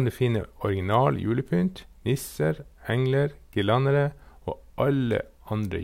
du finne original julepynt, nisser, engler, girlandere og alle andre